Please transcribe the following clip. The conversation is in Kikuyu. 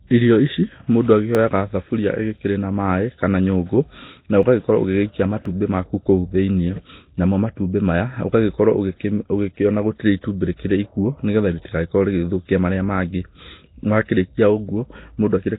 Irio ici mũndũ akĩoyaga thaburia ĩgĩkĩrĩ maaĩ na kana nyũngũ na ũgagĩkorwo ũgĩgĩikia matumbĩ maku kũu thĩinĩ. Namo matumbĩ maya ũgagĩkorwo ũgĩkĩona gũtrirĩ itumbĩ rĩkĩrĩ ikuũ nĩ getha rĩtigagĩkorwo rĩgĩthũkia marĩa mangĩ. Wakĩrĩkia ,ũguo mũndũ akĩrekaga